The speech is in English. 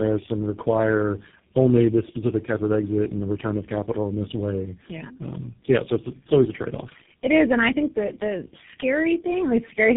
onerous and require only this specific type of exit and the return of capital in this way. Yeah. Um, so yeah, so it's it's always a trade off. It is, and I think the the scary thing, at least scary